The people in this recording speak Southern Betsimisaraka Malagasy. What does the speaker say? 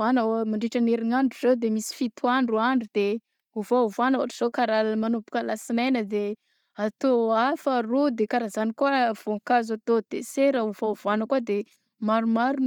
ô- mandritra ny herinandro zao de misy fito andro andro de ovaovagna ohatra zao karaha manomboka lasinaina de atao afa ro de karaha zagny kôa vaonkazo atao desera ôvaovagna kôa de maromaro